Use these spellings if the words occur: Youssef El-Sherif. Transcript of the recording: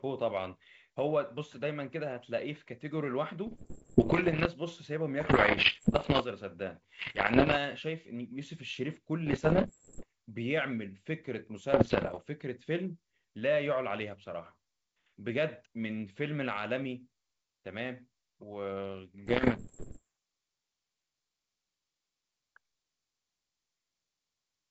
طبعا هو بص دايما كده هتلاقيه في كاتيجوري لوحده وكل الناس بص سايبهم ياكلوا عيش ده في نظري صدقني يعني انا شايف ان يوسف الشريف كل سنه بيعمل فكره مسلسل او فكره فيلم لا يعلى عليها بصراحه بجد من فيلم العالمي تمام وجامد